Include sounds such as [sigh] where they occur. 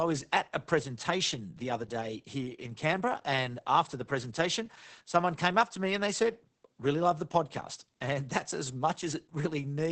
I was at a presentation the other day here in Canberra, and after the presentation, someone came up to me and they said, really love the podcast. And [laughs] that's as much as it really